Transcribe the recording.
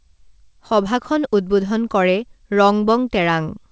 সভাখন উদ্বোধন কৰে ৰংবং তেৰাঙ